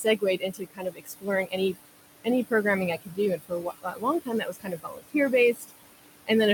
segued into kind of exploring any any programming I could do. And for a, a long time, that was kind of volunteer based. And then eventually